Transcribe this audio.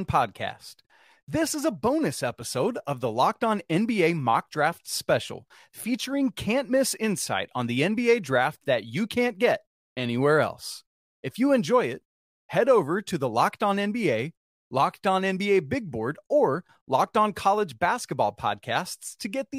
podcast. This is a bonus episode of the Locked On NBA Mock Draft Special, featuring can't miss insight on the NBA draft that you can't get anywhere else. If you enjoy it, head over to the Locked On NBA, Locked On NBA Big Board, or Locked On College Basketball podcasts to get the